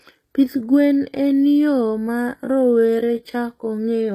Pidh gwen en yo ma rowere chako